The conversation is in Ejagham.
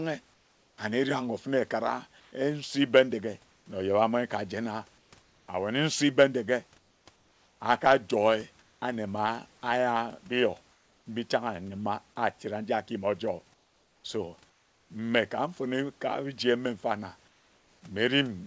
anne ere agor fene kara en nsi Bendeghe na ojebambinghi kajena abone nsi Bendeghe akajoer anne ma ayaka eyo mbichanghe nyima atira nja akiyim ajor so mme ka mfone ka jie eme mfana merin